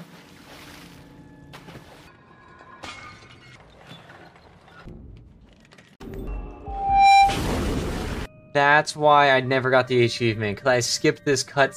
That's why I never got the achievement, because I skipped this